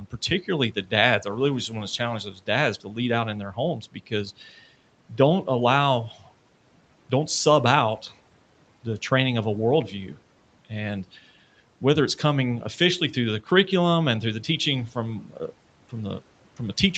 particularly the dads. I really just want to challenge those dads to lead out in their homes because don't allow, don't sub out the training of a worldview. And whether it's coming officially through the curriculum and through the teaching from uh, from the from a teacher's